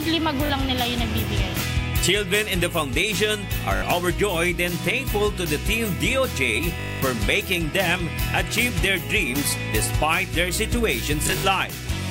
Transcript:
magulang nila yung nabibigay. Children in the Foundation are overjoyed and thankful to the Team DOJ for making them achieve their dreams despite their situations in life.